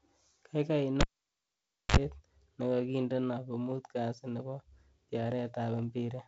Gaigai inemu negagindeno komuut Kasi nebo tyaretab mbiret